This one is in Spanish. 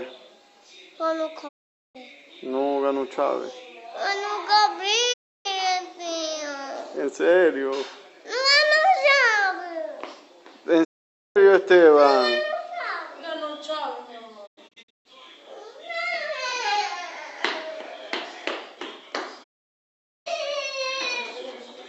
Ganó Capriles. No, ganó Chávez. Ganó Capriles, En serio. No ganó Chávez. En serio, Esteban.